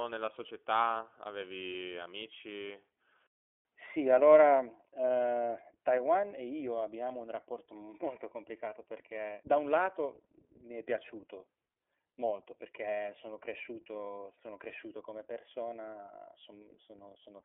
nella società? Avevi amici? Sì, allora eh, Taiwan e io abbiamo un rapporto molto complicato perché da un lato mi è piaciuto molto perché sono cresciuto, sono cresciuto come persona, son, sono, sono,